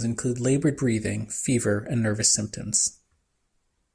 include laboured breathing, fever and nervous symptoms.